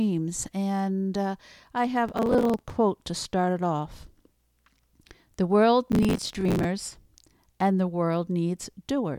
dreams, and uh, I have a little quote to start it off. The world needs dreamers, and the world needs doers.